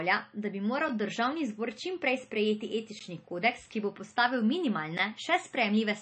da bi moral državni zbor čim prej sprejeti etični kodeks, ki bo postavil minimalne, še sprejemljive